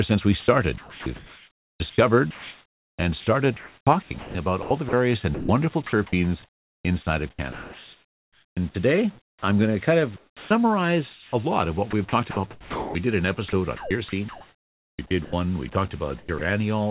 since we started. We've discovered and started talking about all the various and wonderful terpenes inside of cannabis. And today, I'm going to kind of summarize a lot of what we've talked about before. We did an episode on myrcene. We did one, we talked about geraniol.